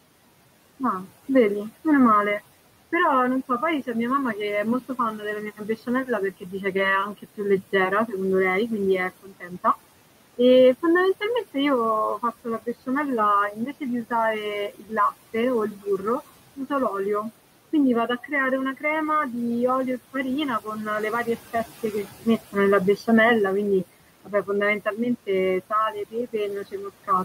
Ah, vedi, meno male. Però non so, poi c'è mia mamma che è molto fan della mia besciamella perché dice che è anche più leggera, secondo lei, quindi è contenta. E fondamentalmente io faccio la besciamella invece di usare il latte o il burro, uso l'olio. Quindi vado a creare una crema di olio e farina con le varie spezie che si mettono nella besciamella, quindi vabbè, fondamentalmente sale, pepe e noce moscata